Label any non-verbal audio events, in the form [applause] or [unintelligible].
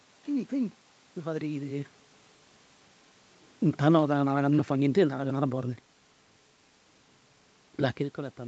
[unintelligible] nufadirii jii diye. Ini tani nufadirigaa naara ginna nafañindigire naara ginnar boru ni. Lakin kira